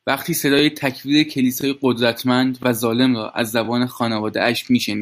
وقتی صدای تکفیر کلیسای قدرمتند و ظالم را از زبان خانواده اش می شنید